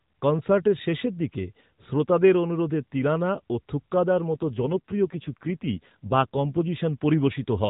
কনসার্টের শেষের দিকে, শ্রোতাদের অনুরোধে তিলানা ও থুক্কাদার মতো জনপ্রিয় কিছু ‘কৃতী’ বা কম্পোজিশন পরিবেশিত